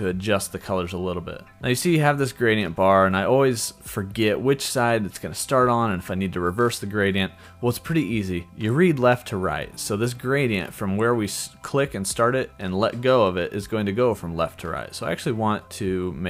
to adjust the colors a little bit. Now you see you have this gradient bar and I always forget which side it's gonna start on and if I need to reverse the gradient. Well, it's pretty easy. You read left to right. So this gradient from where we click and start it and let go of it is going to go from left to right. So I actually want to make